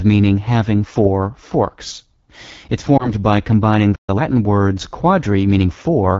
meaning having four forks. It's formed by combining the Latin words quadri, meaning four,